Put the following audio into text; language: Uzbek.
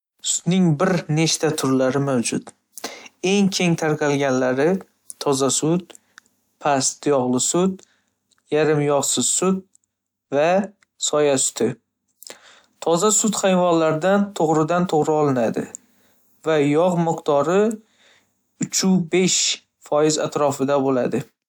Sutning bir nechta turlari mavjud, eng keng tarqalganlari toza sut, past yog'li sut, yarim yog'siz sut va soya suti. Toza sut hayvonlardan to'g'ridan-to'g'ri olinadi va yog' miqdori uch u besh foiz atrofida bo'ladi.